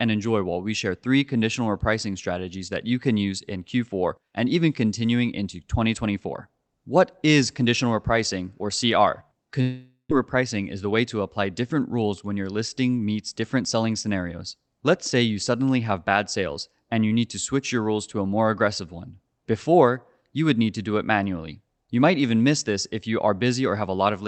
and enjoy while we share three conditional repricing strategies that you can use in Q4 and even continuing into 2024. What is conditional repricing or CR? repricing is the way to apply different rules when your listing meets different selling scenarios. Let's say you suddenly have bad sales and you need to switch your rules to a more aggressive one. Before, you would need to do it manually. You might even miss this if you are busy or have a lot of